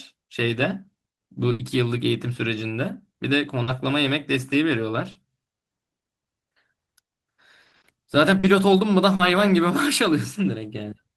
şeyde. Bu 2 yıllık eğitim sürecinde. Bir de konaklama yemek desteği veriyorlar. Zaten pilot oldun mu da hayvan gibi maaş alıyorsun direkt yani.